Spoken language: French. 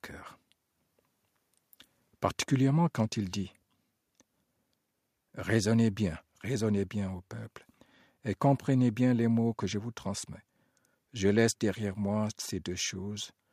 cœurs. Particulièrement quand il dit Raisonnez bien, raisonnez bien au peuple, et comprenez bien les mots que je vous transmets. Je laisse derrière moi ces deux choses,